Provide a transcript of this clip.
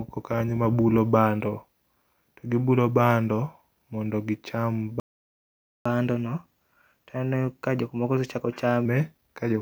kanyo mabulo bando. Gibulo bando mondo gicham bandono. To aneno ka jokmoko osechako chame ka